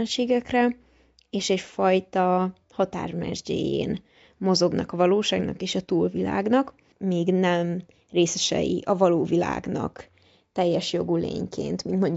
jelenségekre, és egyfajta határmesdjéjén mozognak a valóságnak és a túlvilágnak, még nem részesei a való világnak teljes jogú lényként, mint mondjuk